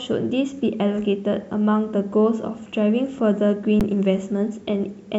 should these be allocated among the goals of driving further green investments and